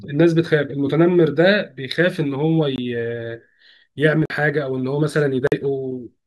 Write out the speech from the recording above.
الناس بتخاف المتنمر ده بيخاف ان هو ي... يعمل حاجه او ان هو مثلا يضايقه